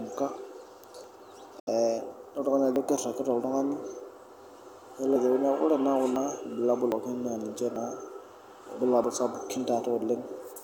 ,idol oltungani ajo kirokita oltungani .Neeku idol na kulo bulabul ajo ninche naa loloirobi.